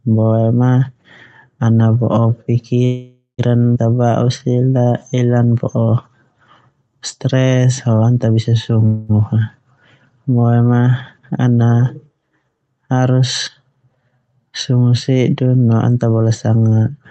boema ana bo'o pikiran hata ba'u sila ela ana bo'o stres ho ana ta bisa sungu fa boema ana harus sungu sedu no ana ta bole